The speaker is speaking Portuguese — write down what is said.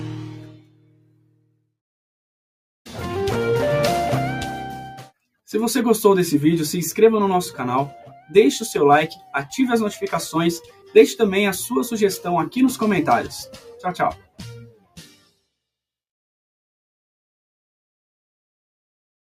Se você gostou desse vídeo, se inscreva no nosso canal, deixe o seu like, ative as notificações, deixe também a sua sugestão aqui nos comentários. Tchau, tchau!